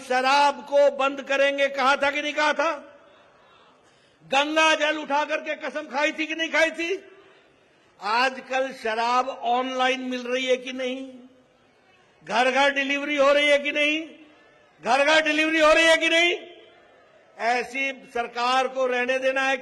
शराब को बंद करेंगे कहा था कि नहीं कहा था गंगा जल उठा करके कसम खाई थी कि नहीं खाई थी आजकल शराब ऑनलाइन मिल रही है कि नहीं घर घर डिलीवरी हो रही है कि नहीं घर घर डिलीवरी हो रही है कि नहीं ऐसी सरकार को रहने देना है